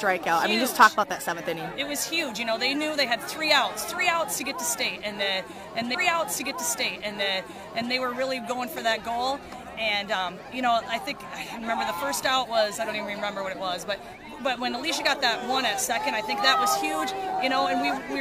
strikeout. Huge. I mean, just talk about that seventh inning. It was huge. You know, they knew they had three outs, three outs to get to state, and the, and they were really going for that goal. And um, you know, I think I remember the first out was I don't even remember what it was, but but when Alicia got that one at second, I think that was huge. You know, and we, we